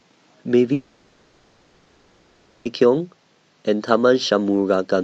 Mavis Keung and Tharman